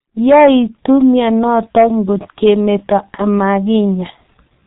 Yaitu mianotok ngotkemeto amakinyaa.